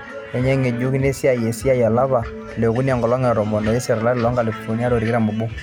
enye ngejuk naasia esiai olapa leokuni enkolong e tomon o isiet, olari loonkalifuni are o tikitam oobo.